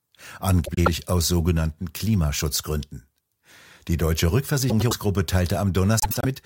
Angeblich aus sogenannten Klimaschutzgründen. Die Deutsche Rückversicherungsgruppe teilte am Donnerstag mit,